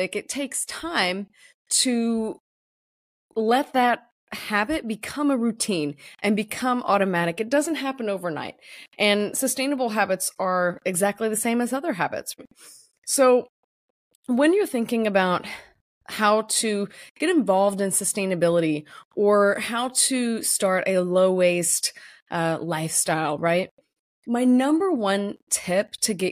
it takes time to let that habit become a routine and become automatic. It doesn't happen overnight. And sustainable habits are exactly the same as other habits. So when you're thinking about how to get involved in sustainability or how to start a low waste uh, lifestyle, right? My number one tip to get